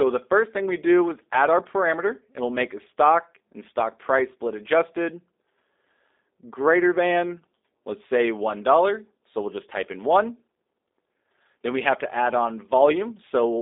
the first thing we do is add our parameter, and we'll make a stock and stock price split adjusted greater than, let's say $1, so we'll just type in 1. Then we have to add on volume. So we'll